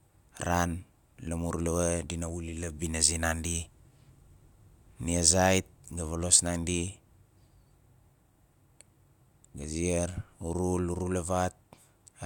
ran lamur lawo diva wuli la bina zinandi nia zait ga volos nandi ga ziar urul, urulavat a